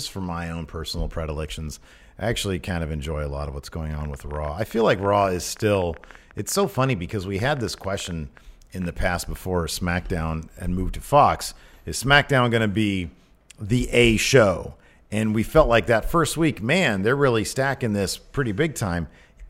Just for my own personal predilections, I actually kind of enjoy a lot of what's going on with Raw. I feel like Raw is still. It's so funny because we had this question in the past before SmackDown and moved to Fox. Is SmackDown going to be the A show? And we felt like that first week, man, they're really stacking this pretty big time.